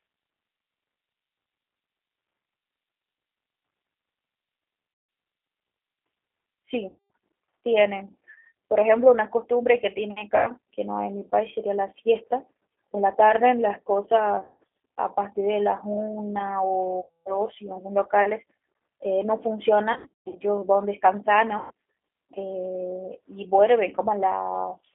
Sí, tienen. Por ejemplo, una costumbre que tiene acá, que no en mi país, sería la siesta. Por la tarde, las cosas a partir de las una o dos y en algunos locales eh, no funcionan. Ellos van descansando Eh, y vuelven como a las